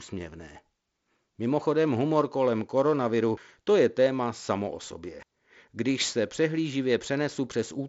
úsměvné. Mimochodem humor kolem koronaviru, to je téma samo o sobě. Když se přehlíživě přenesu přes